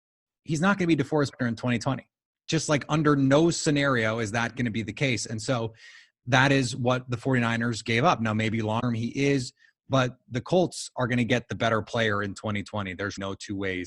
he's not going to be DeForest Buckner in 2020. Just like under no scenario is that going to be the case. And so that is what the 49ers gave up. Now, maybe long term he is, but the Colts are going to get the better player in 2020. There's no two ways